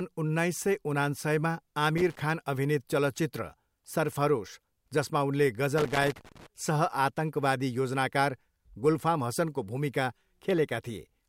उन्नाइस सय उनान्सयमा आमिर खान अभिनीत चलचित्र सरफरोस, जसमा उनले गजल गायक सहआतङ्कवादी योजनाकार गुलफाम हसनको भूमिका खेलेका थिए